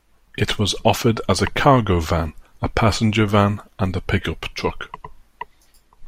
It was offered as a cargo van, a passenger van, and a pickup truck.